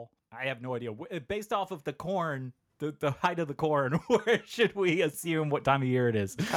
I have no idea. Based off of the corn, the, the height of the corn where should we assume what time of year it is